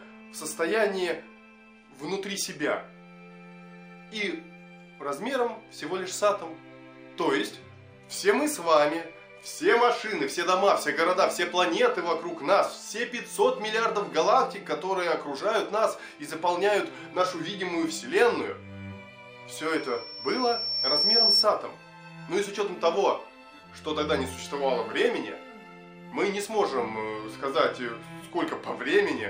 в состоянии внутри себя и размером всего лишь с атом. То есть все мы с вами, все машины, все дома, все города, все планеты вокруг нас, все 500 миллиардов галактик, которые окружают нас и заполняют нашу видимую Вселенную – все это было размером с атом. Ну и с учетом того, что тогда не существовало времени, мы не сможем э, сказать, э, сколько по времени